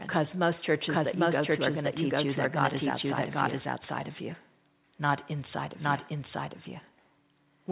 Because most churches that you go to are going to teach you that God is outside of you, not inside of you.